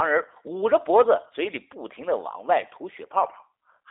人，捂着脖子，嘴里不停的往外吐血泡泡，还